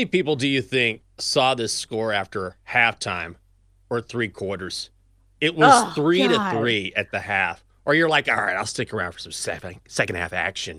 people do you think saw this score after halftime or three quarters. It was oh, three God. to three at the half. Or you're like, all right, I'll stick around for some second half action.